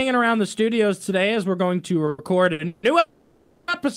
hanging around the studios today as we're going to record a new episode